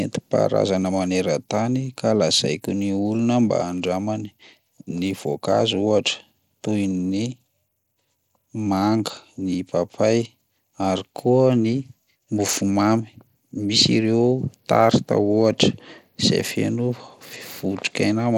nentim-paharazana maneran-tany ka lazaiko ny olona mba handramany: ny voankazo ohatra toy ny manga, ny papay ary koa ny mofomamy, misy ireo tarte ohatra zay feno f- otrikaina